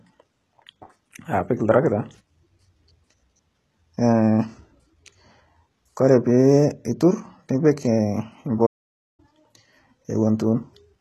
apik ltaragita kore pitur nipik mpolea ewon etu iun